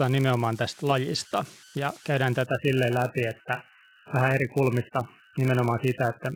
nimenomaan tästä lajista ja käydään tätä silleen läpi, että vähän eri kulmista nimenomaan sitä, että